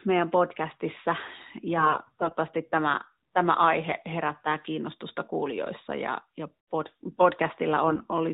meidän podcastissa ja toivottavasti tämä, tämä aihe herättää kiinnostusta kuulijoissa ja, ja pod, podcastilla on, olisi